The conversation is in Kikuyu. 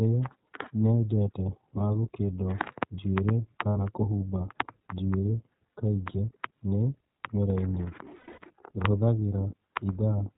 ũrĩa nyendete wa gũkĩnda njuĩrĩ kana kũhumba njuĩrĩ kaingĩ nĩ mĩraini. Hũthagĩra ithaa